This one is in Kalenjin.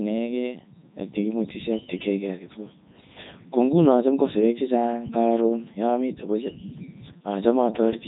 chekiunege, ak chekimwetishe ak chekiaye kiy age tugul. Ko nguno chom kasarwek chechang karon yeamite buch, achame atoreti